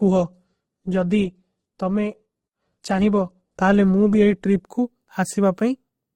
କୁ ହୈ ଜଦୀ। ତମ୍ହେ ଚାନୀବା ତାଲେ ମୂଝୀ ଏଇ ଟ୍ରିପ କୁ ହାସିବା ପାରୀ